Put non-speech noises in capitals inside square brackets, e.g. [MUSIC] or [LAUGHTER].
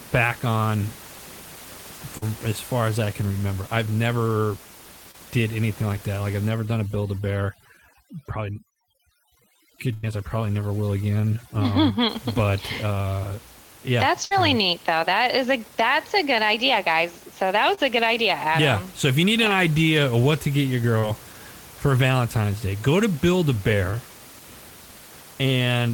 back on from as far as I can remember. I've never did anything like that. Like I've never done a build a bear. Probably good chance I probably never will again. Um, [LAUGHS] but uh, yeah, that's really so. neat though. That is a that's a good idea, guys. So that was a good idea, Adam. Yeah. So if you need an idea of what to get your girl, for Valentine's Day. Go to Build a Bear and